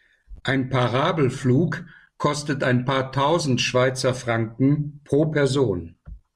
Ein Parabelflug kostet ein paar tausend Schweizer Franken pro Person.